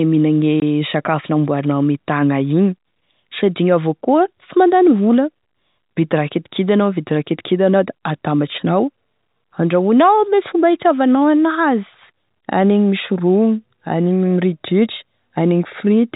mihinagne sakafo namboarinao ame tagna igny, sady igny avao koa tsy mandany vola, mividy raha kidikidy anao mividy raha kidikidy anao da atambatrinao handrahoinao ame fomba hitiavanao an'azy, haniny misy rony, haniny ridritry haniny frity